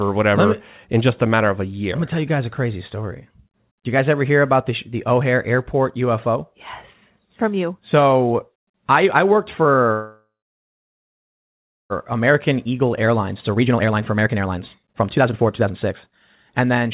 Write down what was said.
or whatever me, in just a matter of a year. I'm gonna tell you guys a crazy story. Do you guys ever hear about the the O'Hare Airport UFO? Yes, from you. So. I, I worked for American Eagle Airlines, it's a regional airline for American Airlines from 2004 to 2006 and then